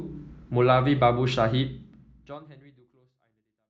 Moulavi Babu Sahib John Henry Duclos are in the